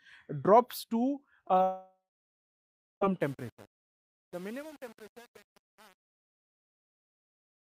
drops to uh, minimum temperature. The minimum temperature that we'll have I will just show you is